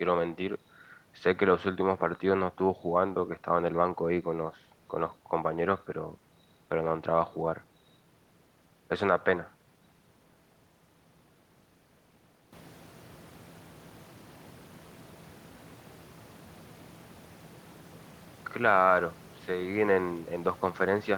quiero mentir. Sé que los últimos partidos no estuvo jugando, que estaba en el banco ahí con los, con los compañeros, pero, pero no entraba a jugar. Es una pena. Claro, se dividen en, en dos conferencias,